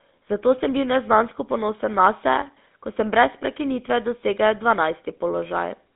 Zato sem bil neznansko ponosen nase, ko sem brez prekinitve dosegel dvanajsti položaj.